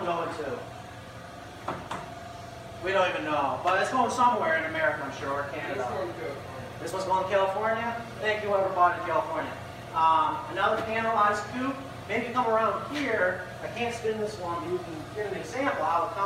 going to? We don't even know. But it's going somewhere in America, I'm sure, or Canada. This one's going to California? Thank you, whoever bought it in California. Um, another panelized coop. Maybe come around here, I can't spin this one, but you can get an example how it